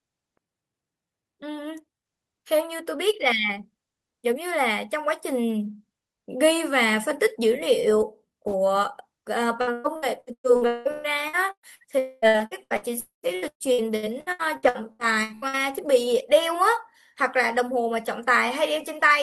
ừ. theo như tôi biết là giống như là trong quá trình ghi và phân tích dữ liệu của à, bằng công nghệ từ trường và camera á, à, kết quả chính sẽ được truyền đến à, trọng tài qua thiết bị đeo á hoặc là đồng hồ mà trọng tài hay đeo trên tay